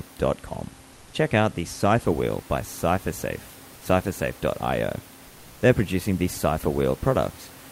Check out the Cypher Wheel by CypherSafe, cyphersafe.io. They're producing the Cypher Wheel product.